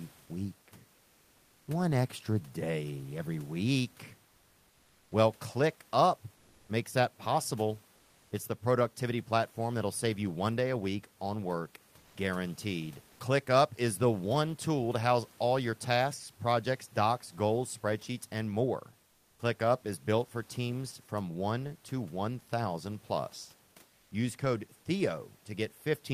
week. One extra day every week. Well, ClickUp makes that possible. It's the productivity platform that'll save you one day a week on work, guaranteed. ClickUp is the one tool to house all your tasks, projects, docs, goals, spreadsheets, and more. ClickUp is built for teams from 1 to 1,000 plus. Use code THEO to get 15%